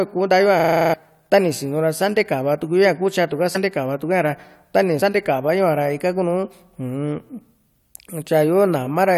ku nta´a yo tani sinu ra santekava tukue ñaku tyatu ka santekava tuku´e ra tani santekava yo ña ra ika kunu u-m tyayo nama ra